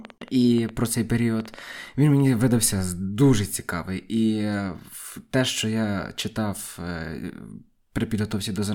І про цей період він мені видався дуже цікавий. І е, те, що я читав. Е, при підготовці до